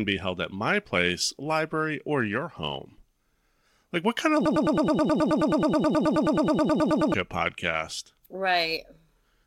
be held at my place, library, or your home. Like, what kind of podcast. Right.